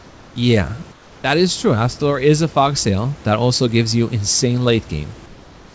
Yeah, that is true. Astalor is a Fogsail that also gives you insane late game.